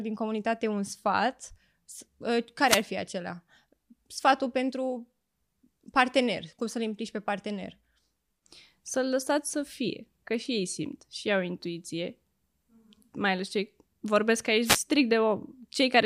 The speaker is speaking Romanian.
din comunitate un sfat, ă, care ar fi acela? Sfatul pentru partener, cum să-l implici pe partener. Să-l lăsați să fie, că și ei simt și au intuiție, mai ales cei, vorbesc aici strict de om, cei care